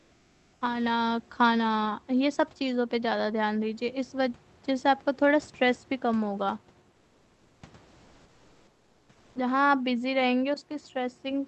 खाना खाना ये सब चीजों पे ज्यादा ध्यान दीजिए इस वजह से आपको थोड़ा स्ट्रेस भी कम होगा जहाँ आप बिजी रहेंगे उसकी स्ट्रेसिंग